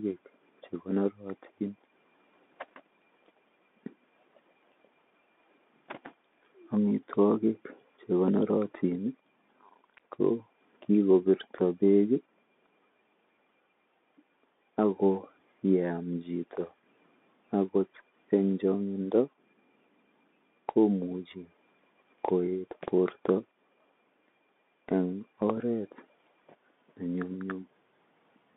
chekonorotin amitwogik chekonorotin ko kigopirto peek ago yeam chito akot eng' chang'indo komuchi koet porto eng' oret ne nyumnyum.